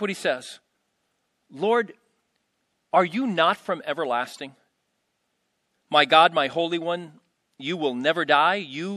what he says Lord, are you not from everlasting? My God, my Holy One, you will never die. You,